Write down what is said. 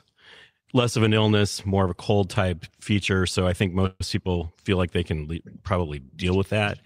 less of an illness, more of a cold type feature. So I think most people feel like they can le- probably deal with that.